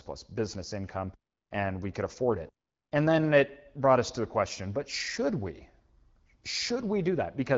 plus business income, and we could afford it. And then it brought us to the question, but should we? Should we do that? Because